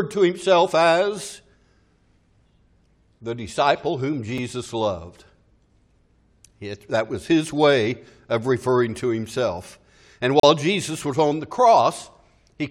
to himself as the disciple whom Jesus loved. It, that was his way of referring to himself. And while Jesus was on the cross, he